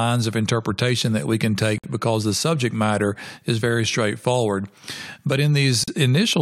of interpretation that we can take because the subject matter is very straightforward. But in these initial